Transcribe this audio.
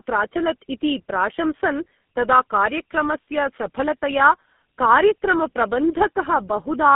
प्राचलत् इति प्राशंसन् तदा कार्यक्रमस्य सफलतया कार्यक्रमप्रबन्धकः बहुधा